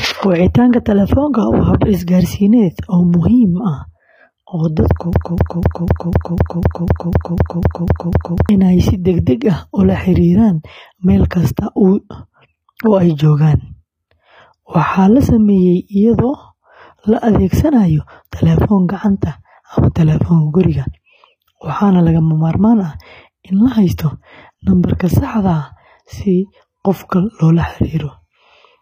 Wacitaanka telefoonka waa hab isgaarsiineed oo muhiim ah oo dadka inay si degdeg ah ula xiriiraan meel kasta oo ay joogaan. Waxaa la sameeyaa iyadoo la adeegsanaayo telefoon gacanta ama telefoon guriga, waxaana lagama maarmaan ah in la haysto nambar sax ah si qofka loola xiriiro.